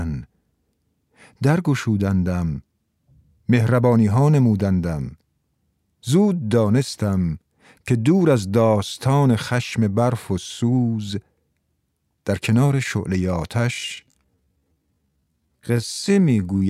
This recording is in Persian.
من درگشودندم مهربانی ها نمودندم زود دانستم که دور از داستان خشم برف و سوز در کنار شعله آتش قصه میگوید